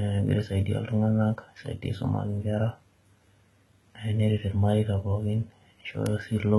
amu keretito iltunganak aisumaki inkera, nishooyo sii